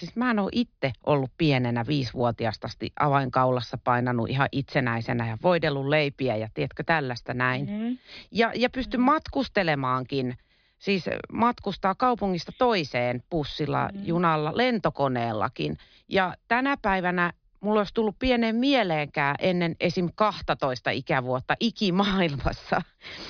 siis mä en ole itse ollut pienenä viisivuotiaasta asti avainkaulassa painanut ihan itsenäisenä ja voidellut leipiä ja tiedätkö tällaista näin. Mm-hmm. Ja, ja pysty mm-hmm. matkustelemaankin, siis matkustaa kaupungista toiseen pussilla, mm-hmm. junalla, lentokoneellakin. Ja tänä päivänä mulla olisi tullut pieneen mieleenkään ennen esim. 12 ikävuotta ikimaailmassa